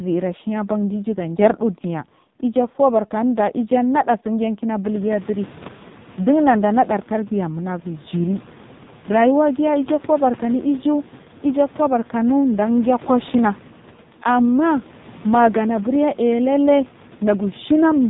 anavier shiya kna iju ghar da duniya ija fubarka niɗa ijango a tsi kekina bulgiya diri dun nadanada tarbiya munagu gir raguwayhaya yafubarka anu iju ijafaburka nidaigekwa shiyi amma maganaburya ie bailai nagu shuna